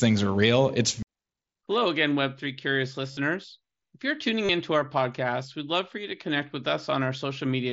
things are real, it's Hello again web3 curious listeners. If you're tuning into our podcast, we'd love for you to connect with us on our social media